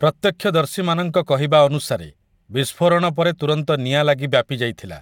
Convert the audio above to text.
ପ୍ରତ୍ୟକ୍ଷଦର୍ଶୀମାନଙ୍କ କହିବା ଅନୁସାରେ, ବିସ୍ଫୋରଣ ପରେ ତୁରନ୍ତ ନିଆଁ ଲାଗି ବ୍ୟାପିଯାଇଥିଲା ।